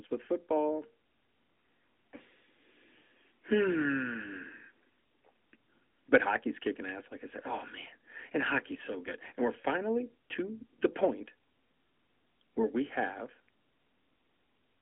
with football. Hmm. But hockey's kicking ass, like I said. Oh, man. And hockey's so good. And we're finally to the point where we have